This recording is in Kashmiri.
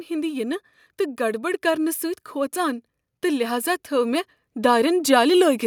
ہنٛدِ ینہٕ تہٕ گڑبڑ کرنہٕ سۭتۍ کھوژان تہٕ لحاذا تھٲو مےٚ دٲرین جالہ لٲگِتھ۔